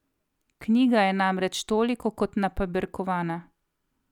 Knjiga je namreč toliko kot napaberkovana.